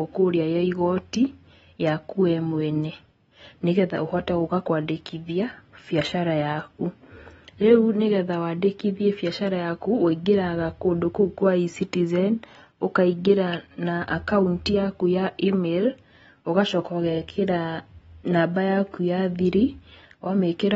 kũrĩa ya igoti, yaku we mwene, nĩgetha ũhote gũka kwandĩkithia biacara yaku, ríu nĩgetha wandĩkithie biacara yaku wũingĩraga kúndũ kũu kwa e-citizen, ũkaingĩra na akaunti yaku ya e-mail, ũgacoka ũgekĩra namba yaku ya thiri, wamĩkĩra